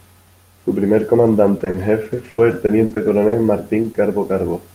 Su primer comandante en jefe fue el teniente coronel Martín Calvo Calvo.